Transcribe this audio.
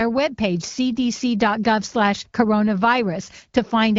webpage, cdc.gov slash coronavirus, to find